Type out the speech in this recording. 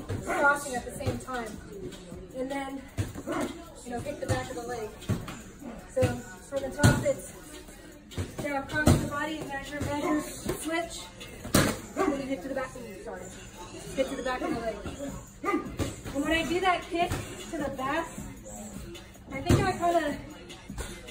crossing at the same time. And then, you know, kick the back of the leg. So from the top, it's down across the body, measure, measure, switch. And then you get to the back, sorry, get to the back of the leg. And when I do that kick to the back, I think I kind of